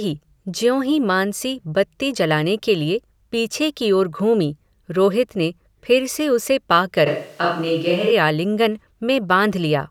ही, ज्यों ही मानसी, बत्ती जलाने के लिए, पीछे की ओर घूमी, रोहित ने, फिर से उसे पाकर, अपने गहरे आलिंगन, में बांध लिया